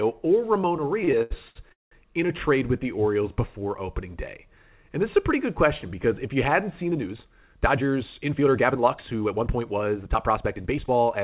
or Ramon Urias in a trade with the Orioles before opening day? And this is a pretty good question because if you hadn't seen the news, Dodgers infielder Gavin Lux, who at one point was the top prospect in baseball and can play around